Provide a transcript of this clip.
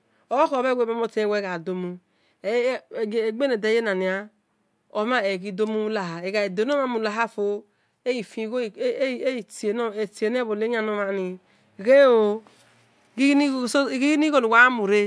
okhor kho mel mo lewel adomu egbene doyena nia omhan oaghi domu eghai dueno mhamu fo eghi tie nor mhan nor yan nor mhani ghe oo ghini gho nuwa yamu re